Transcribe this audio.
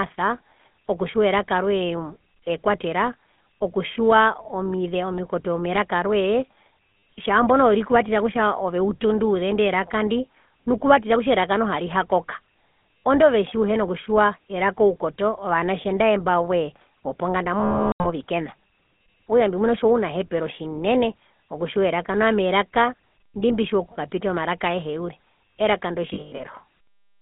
nomasa okutjiwa eraka rwee ekwatera okutjiwa omize omikoto meraka rwee tjaambo noho ove rikuvatera kutja ove utunduuze inde raka ndinu kavatera kutja eraka noho arihakoka oondu ove tjiuhena kutjiwa eraka oukoto ovanatje nandae imbo wowee voponganda movikena okutjambimuna kutja ounahepero tjinene okutjiwa eraka nami eraka ndimbitjiwa okukapita omaraka aehe uriri eraka ndi otjiherero.